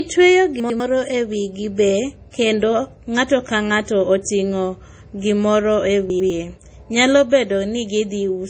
Gitweyo gimoro e wigi be, kendo ng'ato ka ng'ato oting'o gimoro e wiye. Nyalo bedo ni gidhi